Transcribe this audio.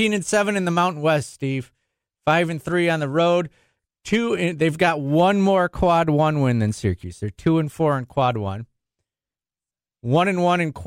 and 7 in the Mountain West, Steve. 5 and 3 on the road. 2 in, eh, they've got one more quad 1 win than Syracuse. They're 2 and 4 in quad 1. 1 and 1 in